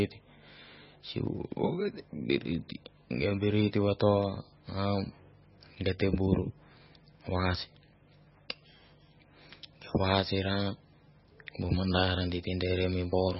nge birit vato, age